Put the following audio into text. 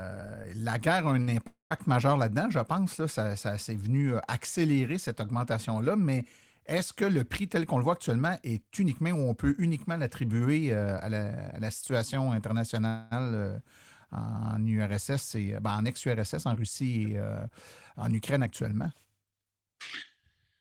la guerre a un impact majeur là-dedans, je pense. Là, ça, s'est venu euh, accélérer cette augmentation-là, mais est-ce que le prix tel qu'on le voit actuellement est uniquement ou on peut uniquement l'attribuer euh, à, la, situation internationale en URSS et ben, en ex-URSS, en Russie et en Ukraine actuellement?